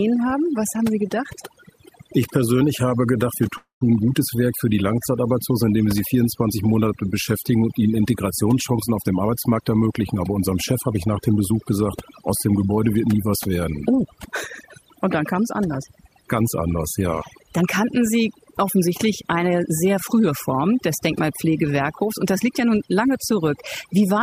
haben? Was haben Sie gedacht? Ich persönlich habe gedacht, wir tun gutes Werk für die Langzeitarbeitslosen, indem wir sie 24 Monate beschäftigen und ihnen Integrationschancen auf dem Arbeitsmarkt ermöglichen. Aber unserem Chef habe ich nach dem Besuch gesagt, aus dem Gebäude wird nie was werden. Oh, und dann kam es anders. Ganz anders, ja. Dann kannten Sie offensichtlich eine sehr frühe Form des Denkmalpflegewerkhofs und das liegt ja nun lange zurück. Wie war